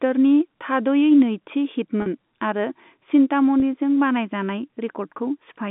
थाद'यै नैथि हिटमोन आरो चिन्तामणिजों बानायजानाय रेकर्डखौ सिफायो।